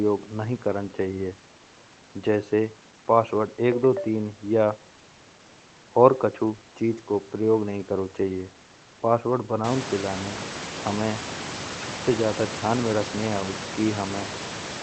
उपयोग नहीं करन चाहिये। जैसे पासवर्ड एक दो तीन या कछु चीज़ को प्रयोग नहीं करो चाहिये। पासवर्ड बनउअन के लाने हमें सबसे जादा ध्यान में राखने आउत है। कि हमें